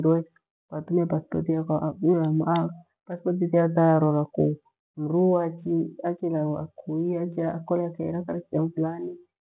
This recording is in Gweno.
kwatumia pathpoti iya pathpoti tiya tarora ku mru anchiilagwa kui akya kole akya hira kathifurani